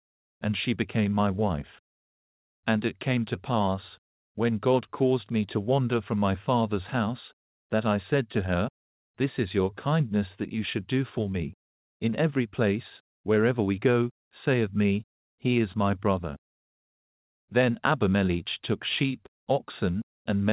and she became my wife. And it came to pass, when God caused me to wander from my father's house, that I said to her, This is your kindness that you should do for me. In every place, wherever we go, say of me, He is my brother. Then Abimelech took sheep, oxen, and